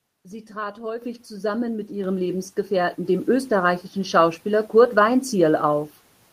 Sie trat häufig zusammen mit ihrem Lebensgefährten, dem österreichischen Schauspieler Kurt Weinzierl auf.